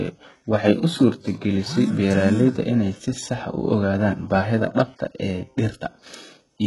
waxay u suurtagelisay beeraleyda inay si sax ah u ogaadaan baahida dhabta ah ee dhirta